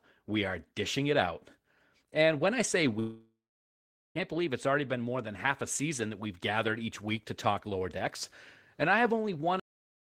we are dishing it out. And when I say we, can't believe it's already been more than half a season that we've gathered each week to talk Lower Decks. And I have only wanted